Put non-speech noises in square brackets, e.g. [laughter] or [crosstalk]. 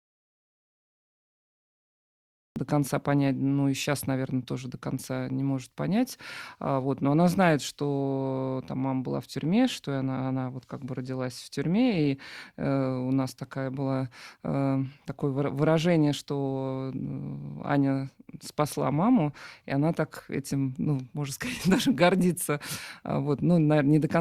до конца понять, ну и сейчас, наверное, тоже до конца не может понять, а, вот, но она знает, что там мама была в тюрьме, что она, она вот как бы родилась в тюрьме, и э, у нас такая была э, такое выражение, что э, Аня спасла спасла маму, и она так этим, ну, можно сказать, [laughs] даже гордится. А, вот, ну, наверное, не до